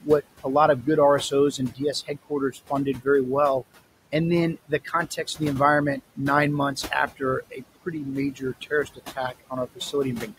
what a lot of good RSOs and DS headquarters funded very well. And then the context of the environment nine months after a pretty major terrorist attack on our facility in